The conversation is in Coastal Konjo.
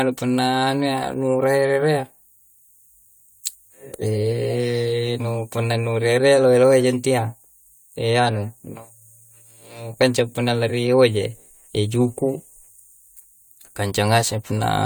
punna anuyya, nu rahayya ri erea. nu punna nu ri erea lohe-lohe ja intiyya. Eanu, nu kancang punna lari hojai. Ejuku, kancang ngase punna,